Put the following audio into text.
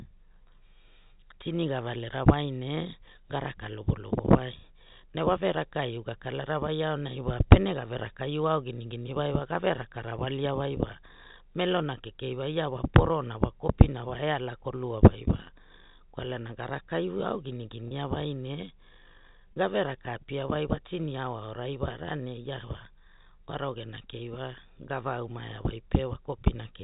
tini ga valera wai ne garaka lovolovo wai ne wa veraka giu gakalara wai wa pene gave raka veau ginigini wai wa gave raka rawalia wai wa, melona kekeni wa ia wa porona wa kopina wa e ala kolua wai wa kwalana ga raka au giniginia wai ne gave raka apia wai wa tini aorai wa ne ta wa waro gena kei wa gaa vau maea wai pe wa kopina